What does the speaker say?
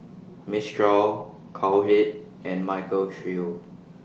Mistral Cowhead and Michael Trio